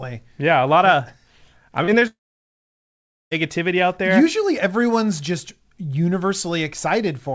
Yeah, a lot of. I mean, there's negativity out there. Usually everyone's just universally excited for